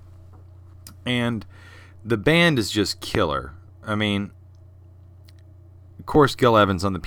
And the band is just killer. I mean, of course, Gil Evans on the